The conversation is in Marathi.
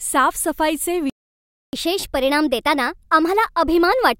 साफसफाईचे विशेष परिणाम देताना आम्हाला अभिमान